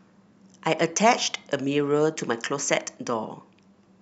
I attached a mirror to my closet door